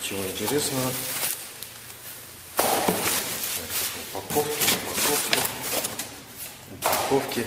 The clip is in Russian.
ничего интересного. упаковки, упаковки, упаковки.